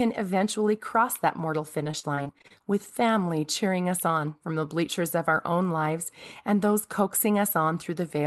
eventually cross that mortal finish line with family cheering us on from the bleachers of our own lives and those coaxing us on through the veils